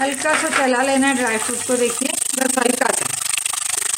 हल्का सा चला लेना है ड्राई फ्रूट को देखिए बस हल्का सा